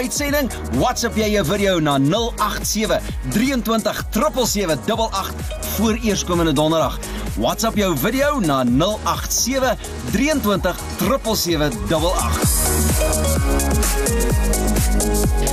uitsending, WhatsApp jy jou video na 0873237888 voor eerskomende donderdag. WhatsApp jou video na 0873237788.